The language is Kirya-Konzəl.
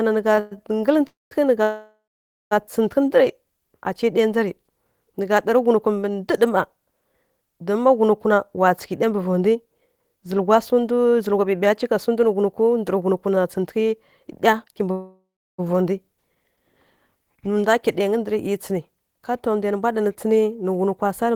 na nǝ gha tsǝghǝtǝghǝ ndǝrǝ, aci ɗya ndza rǝ nǝ gha ɗarǝ ghunukwi mbǝ ndǝrǝ ma don ma ghunukwi na wa tsǝghǝ ɗya mbǝ vondwi zǝlǝghwa ndu zǝlǝghwa ɓǝɓaiya cika sǝ ndu nǝ ghunukwi, ndǝrǝ ghunkwi na tsǝghǝtǝghǝ ɗya kimbǝ vondwi. Nǝ ndwa kya ɗaingǝ ndǝrǝ nǝ ˈyi tsǝnǝ ka ta ndwai ka ta ndwai nǝ mbwa ɗa nǝ tsǝnǝ nǝ ghunukwa sarǝ